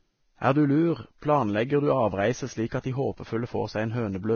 Er du lur, planlegger du avreise slik at de håpefulle får seg en høneblund.